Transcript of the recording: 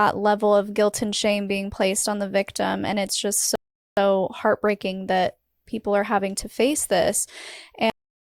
that level of guilt and shame being placed on the victim. And it's just so heartbreaking that people are having to face this.